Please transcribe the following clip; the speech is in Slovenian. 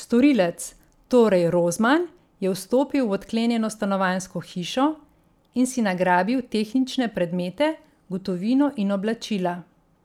Storilec, torej Rozman, je vstopil v odklenjeno stanovanjsko hišo in si nagrabil tehnične predmete, gotovino in oblačila.